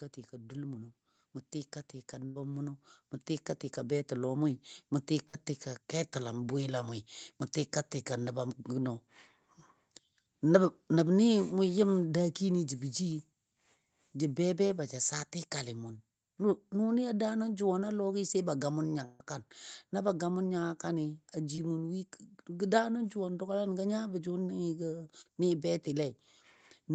tika dul mʊnɔ, mʊ tika tika nəbam mʊnɔ, mʊ tika tika betilɔmoi, mʊ tika tika ketəlam bwɨlamɔi mʊ tika tika, nəbam gənɔ, nəbni mʊ yɨm dakini jəbɔ ji jə be be ba ja saa tikali mʊn, nʊnɨ a daa nə juwan a lɔgi sai ba ga mʊn nyanga kan, na ba ga mʊn nyanga kani a ji mʊn wi gə daa nən juwa dugalən ga nyabɔ jʊnɨ ga nɨ betilei.